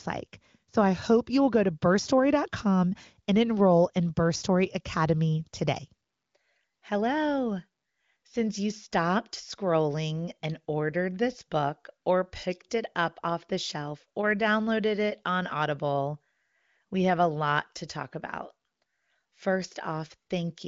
like. So I hope you will go to birthstory.com and enroll in Birth Story Academy today. Hello. Since you stopped scrolling and ordered this book, or picked it up off the shelf, or downloaded it on Audible, we have a lot to talk about. First off, thank